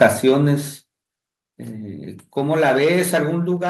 vacaciones. Eh, ¿cómo la ves? ¿Algún lugar